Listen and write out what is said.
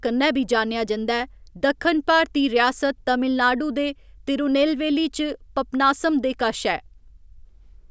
कन्नै बी जानेआ जंदा ऐ, दक्खन भारती रियासत तमिलनाडु दे तिरुनेलवेली च पपनासम दे कश ऐ।